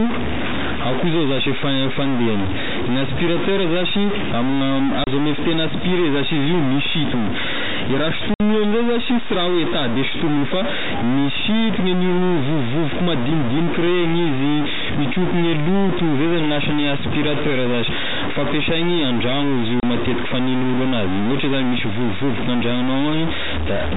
akoa io zashy efa fa- fandehan'ny aspiratera zashy da ame gny azo avy ame fitegny aspirer zashy izy io misintogna, e raha sontomign'io ame zay zashy, sy raha hoe ta de sontomigny fa misintogna an'io vovovoka madinidika regny izy, mitroky gne loto izay zagny ny asan'ny aspiratera zashy, fampiasaigny an-dragno izy io matetika fanin'olo anazy, ohatra zagny misy vovovoka an-dragnonao any da